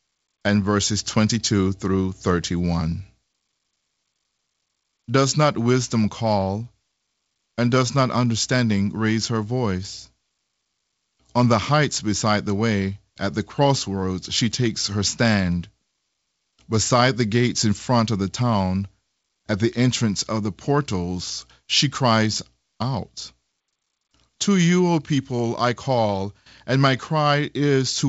and verses 22 through 31. Does not wisdom call, and does not understanding raise her voice? On the heights beside the way, at the crossroads, she takes her stand. Beside the gates in front of the town, at the entrance of the portals, she cries out To you, O people, I call and my cry is to